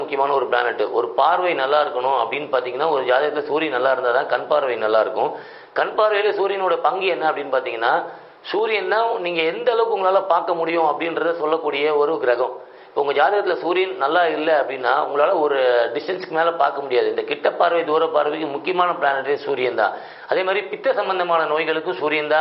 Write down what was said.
முக்கியமான ஒரு பிளானட்டு ஒரு பார்வை நல்லா இருக்கணும் அப்படின்னு பார்த்தீங்கன்னா ஒரு ஜாதகத்தில் சூரியன் நல்லா இருந்தால் தான் கண் பார்வை நல்லா இருக்கும் கண் பார்வையில் சூரியனோட பங்கு என்ன அப்படின்னு பார்த்தீங்கன்னா சூரியன் தான் நீங்கள் எந்த அளவுக்கு உங்களால் பார்க்க முடியும் அப்படின்றத சொல்லக்கூடிய ஒரு கிரகம் இப்போ உங்கள் ஜாதகத்தில் சூரியன் நல்லா இல்லை அப்படின்னா உங்களால் ஒரு டிஸ்டன்ஸ்க்கு மேலே பார்க்க முடியாது இந்த கிட்ட பார்வை தூர பார்வைக்கு முக்கியமான பிளானட்டே சூரியன் தான் அதே மாதிரி பித்த சம்பந்தமான நோய்களுக்கும் சூரியன்